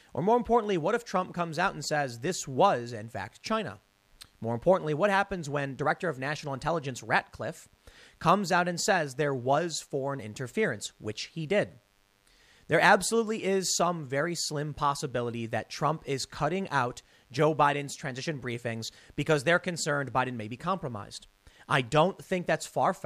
Or more importantly, what if Trump comes out and says this was, in fact, China? More importantly, what happens when Director of National Intelligence Ratcliffe comes out and says there was foreign interference, which he did? There absolutely is some very slim possibility that Trump is cutting out Joe Biden's transition briefings because they're concerned Biden may be compromised. I don't think that's far